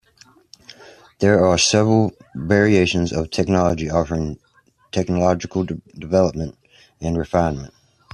There are several variations of the technology offering technological development and refinement.